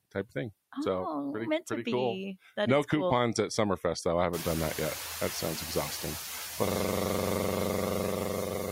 type of thing. Oh, so pretty, meant pretty to be. cool. That no coupons cool. at Summerfest though. I haven't done that yet. That sounds exhausting. Plus